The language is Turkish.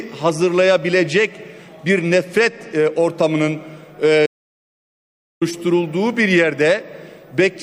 hazırlayabilecek bir nefret e, ortamının e, oluşturulduğu bir yerde bekçi